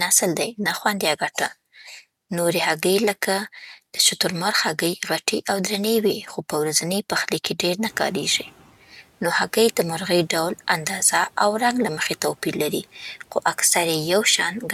نسل دی، نه خوند یا ګټه. نورې هګۍ لکه شترمرغ هګۍ، غټې او درنې وي، خو په ورځني پخلي کې ډېر نه کارېږي. نو، هګۍ د مرغۍ ډول، اندازه، او رنګ له مخې توپیر لري، خو اکثر یې یو شان